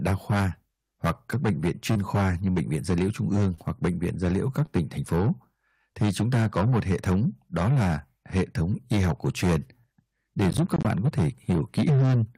đa khoa hoặc các bệnh viện chuyên khoa như bệnh viện gia liễu trung ương hoặc bệnh viện gia liễu các tỉnh thành phố thì chúng ta có một hệ thống đó là hệ thống y học cổ truyền để giúp các bạn có thể hiểu kỹ hơn